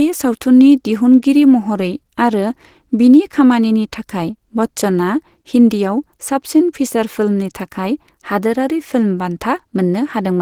सावथुननि दिहुनगिरि महरै आरो बिनि खामानिनि थाखाय, बच्चनआ हिन्दीआव साबसिन फीचार फिल्मनि थाखाय हादोरारि फिल्म बान्था मोन्नो हादोंमोन।